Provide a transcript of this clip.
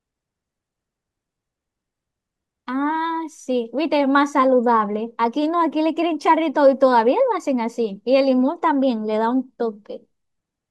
Ah, sí, viste, es más saludable. Aquí no, aquí le quieren echar de todo y todavía lo hacen así. Y el limón también le da un toque.